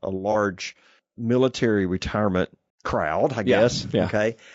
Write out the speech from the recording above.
a large military retirement crowd, I yeah, guess. Yeah. Okay